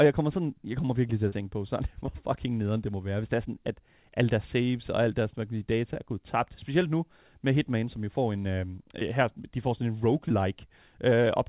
Og jeg kommer, sådan, jeg kommer virkelig til at tænke på, sådan, hvor fucking nederen det må være, hvis det er sådan, at alle deres saves og alle deres sige, data er gået tabt. Specielt nu med Hitman, som jo får en, øh, øh, her, de får sådan en roguelike øh,